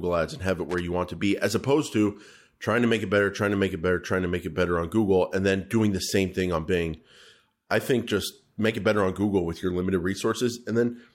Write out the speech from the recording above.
Google Ads and have it where you want to be, as opposed to trying to make it better, trying to make it better, trying to make it better on Google, and then doing the same thing on Bing. I think just make it better on Google with your limited resources and then